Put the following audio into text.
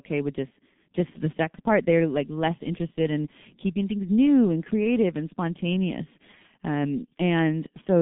okay with just just the sex part they're like less interested in keeping things new and creative and spontaneous um, and so